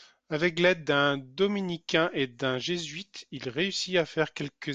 Avec l'aide d'un dominicain et d'un jésuite, il réussit à faire quelques